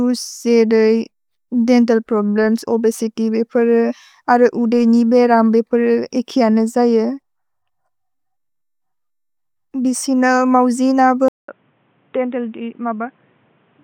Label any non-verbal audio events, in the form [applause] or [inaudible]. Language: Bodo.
से देय् देन्तल् प्रोब्लेम्स्, ओबेसित्य् बेपेरे। अर उदे न्जिबे रम्बेपेरे एकिआने जये। [hesitation] भिसिन मव्जिन अव देन्तल् [hesitation]